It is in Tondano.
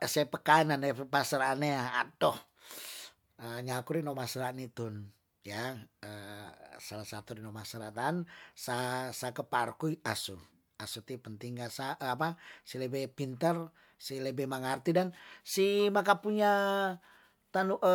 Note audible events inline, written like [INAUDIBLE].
se peka nefu pasar anea adoh [NOISE] nyaku re' nomaserani tun. Yaa [HESITATION] salah satu dino masaratan sakeparkuy asu, asu ti penting ngasa [HESITATION] apa selebe pinter, selebe mangarti dan sei makapunya tandu'